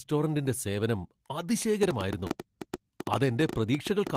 റെസ്റ്റോറന്റിന്റെ സേവനം അതിശയകരമായിരുന്നു, അത് എന്റെ പ്രതീക്ഷകൾക്കപ്പുറമായിരുന്നു!